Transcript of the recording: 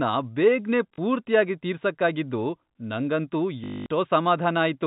ಬೇಗ್ನೇ ಪೂರ್ತಿಯಾಗ್ ತೀರ್ಸಕ್ಕಾಗಿದ್ದು ನಂಗಂತೂ ಎಷ್ಟೋ ಸಮಾಧಾನ ಆಯ್ತು.